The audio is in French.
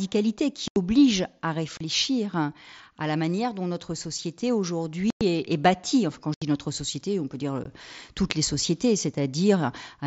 radicalité qui oblige à réfléchir à la manière dont notre société aujourd'hui est, bâtie. Enfin, quand je dis notre société, on peut dire euh, toutes les sociétés, c'est-à-dire